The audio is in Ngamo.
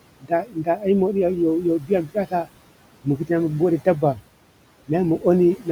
da ae biyan bukata magidi buti daba naey na umni da